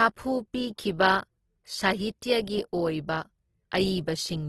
ꯁꯥꯐꯨ ꯄꯤꯈꯤꯕ ꯁꯥꯍꯤꯇ꯭ꯌꯒꯤ ꯑꯣꯏꯕ ꯑꯏꯕꯁꯤꯡꯅꯤ꯫